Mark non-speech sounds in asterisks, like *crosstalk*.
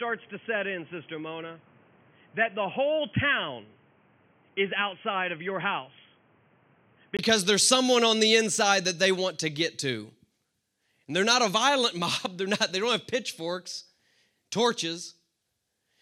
starts to set in, Sister Mona, that the whole town is outside of your house because there's someone on the inside that they want to get to. And they're not a violent *laughs* mob, they're not they don't have pitchforks, torches.